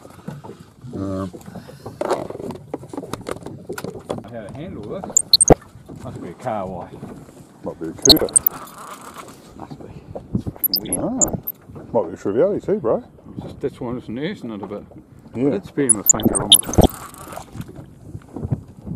Um. How to handle this? Must be a kahawai. Might be a cooter. Must be. It's fucking weird. Oh. Might be trevally too, bro. Just, that's why I was nursing it a bit. Yeah. Let's bear my finger on it.